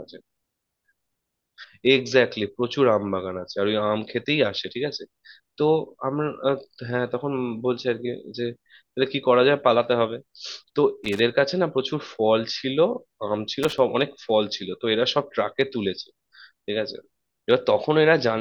মাঝে এক্স্যাক্টলি প্রচুর আম বাগান আছে আর ওই আম খেতেই আসে ঠিক আছে তো আমরা আহ, হ্যাঁ তখন বলছে আর কি যে তাহলে কি করা যায় পালাতে হবে তো এদের কাছে না প্রচুর ফল ছিল আম ছিল সব অনেক ফল ছিল তো এরা সব ট্রাকে তুলেছে ঠিক আছে এবার তখন এরা জানে